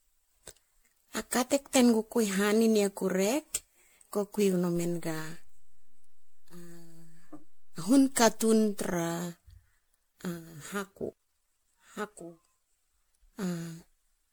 A kate kte nuguku i han i niaku ko kui gno menga hun katun tra haku. Haku